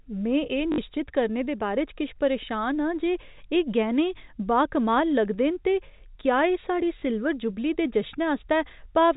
में एह् निश्चत करने दे बारे च किश परेशान आं जे एह् गैह्‌नें बाकमाल लगदे न ते क्या एह् साढ़ी सिल्वर जुबली दे जशनै आस्तै